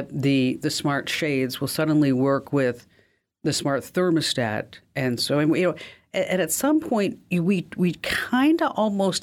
the the smart shades will suddenly work with the smart thermostat and so and you know and at some point we we kind of almost